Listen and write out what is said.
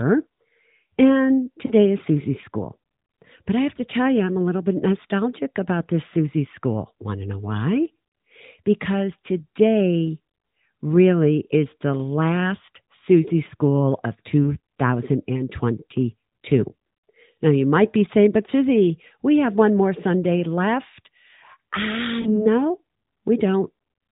And today is Suze's school. But I have to tell you, I'm a little bit nostalgic about this Suze's school. Want to know why? Because today really is the last Suze school of 2022. Now, you might be saying, but Suze, we have one more Sunday left. Ah, no, we don't.